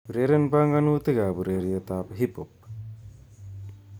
Ureren banganuyik ab ureretab Hiphop